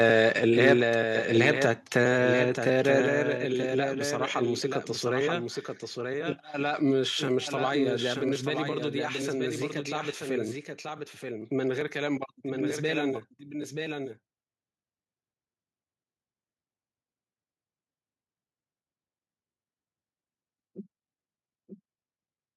ال- اللي هي بت- اللي هي بتاعت تا- تارارار ال- لا بصراحة الموسيقى التصويرية لا مش مش طبيعية ده بالنسبة لي برضو دي أحسن مزيكا اتلعبت في فيلم من غير كلام برضو دي بالنسبة لي أنا